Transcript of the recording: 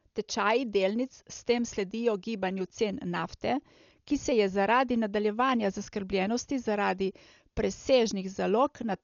Tečaji delnic s tem sledijo gibanju cen nafte, ki se je zaradi nadaljevanja zaskrbljenosti zaradi presežnih zalog na